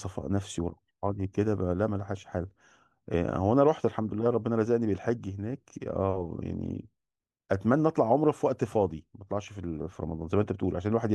صفاء نفسي وروحاني كده بقى لا ملهاش حل آه، هو انا رحت الحمد لله ربنا رزقني بالحج هناك اه يعني اتمنى اطلع عمره في وقت فاضي ما اطلعش في ال- في رمضان زي ما انت بتقول عشان الواحد